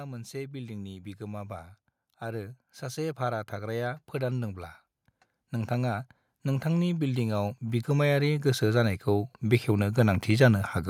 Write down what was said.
NaN